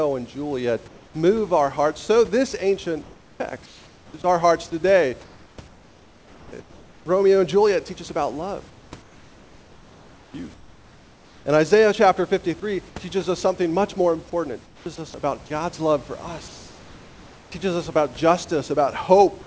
and Juliet move our hearts, so this ancient text moves our hearts today. Uh, Romeo and Juliet teach us about love, youth. And Isaiah chapter 53 teaches us something much more important. It teaches us about God's love for us. It teaches us about justice, about hope,